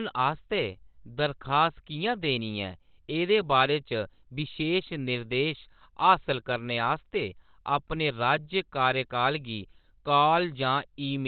आस्तै दरखास्त किʼयां देनी ऐ एह्‌‌‌दे बारे च बशेश निर्देश हासल करने आस्तै अपने राज्य कार्यालय गी कॉल जां